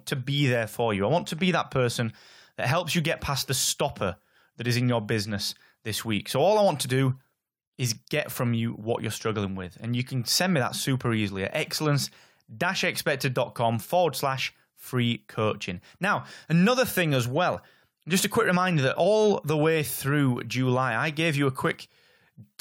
to be there for you. I want to be that person that helps you get past the stopper that is in your business this week. So, all I want to do is get from you what you're struggling with. And you can send me that super easily at excellence expected.com forward slash free coaching. Now, another thing as well, just a quick reminder that all the way through July, I gave you a quick